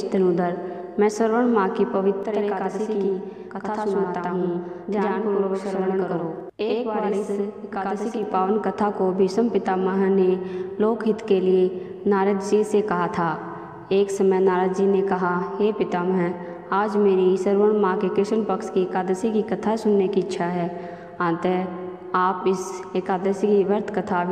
धनुधर मैं श्रवण माँ की पवित्र एकादशी की कथा सुनाता हूँ ध्यानपूर्वक श्रवण करो एक बार इस एकादशी की पावन कथा को भीष्म पितामह ने लोकहित के लिए नारद जी से कहा था एक समय नारद जी ने कहा हे पितामह आज मेरी श्रवण माँ के कृष्ण पक्ष की एकादशी की कथा सुनने की इच्छा है अतः आप इस एकादशी की व्रत कथा